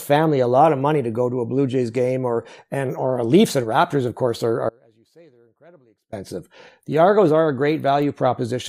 family a lot of money to go to a Blue Jays game or and or a Leafs and Raptors of course are, are expensive. The Argos are a great value proposition